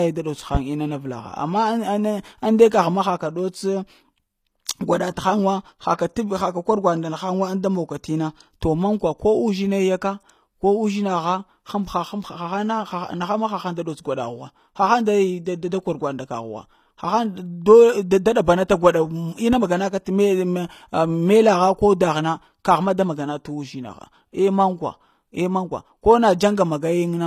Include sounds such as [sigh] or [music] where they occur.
da ɗots haŋ mna na avla ha amma ŋ-ŋ ne ŋde kah ma ha ka ɗots [noise] gwaɗa tahaŋ wa haka haka t'b haka kor gwaɗ nda nahaŋ wa ŋ da mog ka tina to mankwa ko uzhine yaka ko uzhinaha, həm ba həm bi hahaŋ na ha nahaŋ ma ha haŋ da ɗots gwaɗahuwa, ha haŋ da-da da kor gwaɗa huwa, ha haŋ da-da da kor gwaɗa nda kah wa, hahaŋ do da ɗabanata gwaɗ ma maga naka t' melha melaha ko dahna, kah ma da maganata uzhinaha, eh mankwa emankwa, ko nadjanga maga yin na